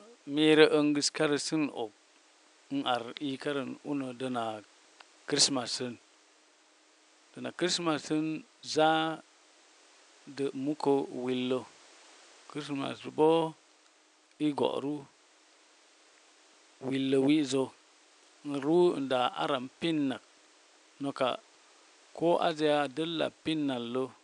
miiro əngəskarə sə og i ariikarə dəna kristmassən dəna kristmassən zaa də mukə willə kristmas boo i go'ru willowizo iru i daa ava pinnak noka ko azə ya dəlla pinnallə